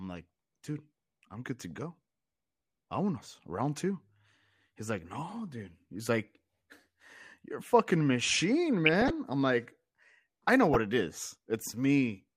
I'm like, "Dude, I'm good to go." us round two. He's like, "No, dude." He's like, "You're a fucking machine, man." I'm like, "I know what it is. It's me